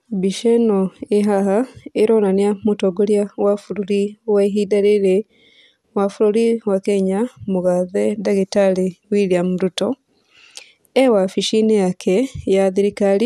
Mbica ĩno ĩ haha ĩronania mũtongoria wa bũrũri wa ihinda rĩrĩ wa bũrũri wa Kenya mũgathe ndagĩtarĩ William Ruto. E wabici-inĩ yake ya thirikari